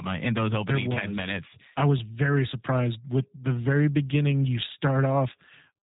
in those opening 10 minutes. I was very surprised with the very beginning you start off